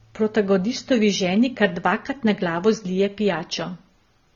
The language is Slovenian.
protagonistovi ženi kar dvakrat na glavo zlije pijačo.